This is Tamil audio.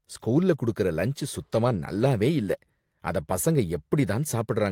ஸ்கூல்ல குடுக்குற லன்ச் சுத்தமா நல்லாவே இல்ல, அத பசங்க எப்படிதான் சாப்பிடறாங்களோ.